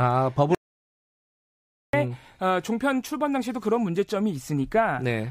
아 법으로 그런데 음. 어, 종편 출범 당시에도 그런 문제점이 있으니까 네.